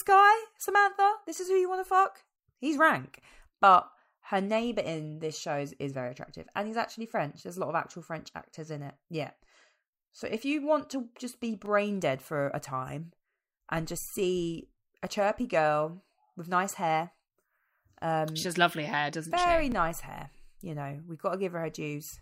guy, Samantha. This is who you want to fuck. He's rank." But her neighbor in this show is very attractive, and he's actually French. There's a lot of actual French actors in it. Yeah. So if you want to just be brain dead for a time, and just see a chirpy girl with nice hair. Um, she has lovely hair, doesn't very she? Very nice hair. You know, we've got to give her her dues.